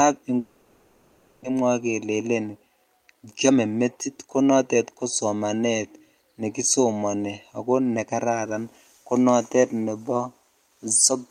kemwoe kelellen kiome metit ko notet ko somanet nekisomoni ak ko nekararan ko notet nebo sokat